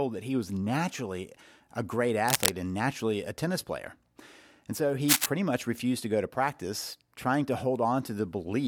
that he was naturally a great athlete and naturally a tennis player. And so he pretty much refused to go to practice, trying to hold on to the belief